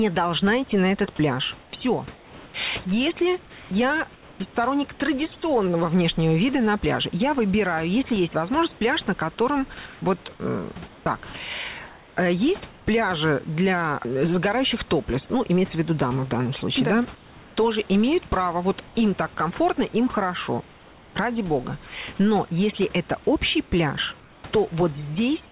должна идти на этот пляж. Все. Если я сторонник традиционного внешнего вида на пляже. Я выбираю, если есть возможность, пляж, на котором вот так. Э, есть пляжи для загорающих топлес, ну, имеется в виду дамы в данном случае, да. да, тоже имеют право, вот им так комфортно, им хорошо, ради бога. Но если это общий пляж, то вот здесь